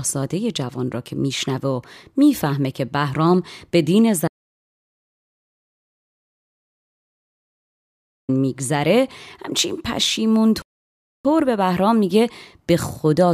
شاهزاده جوان را که میشنوه و میفهمه که بهرام به دین میگذره همچین پشیمونطور به بهرام میگه به خدا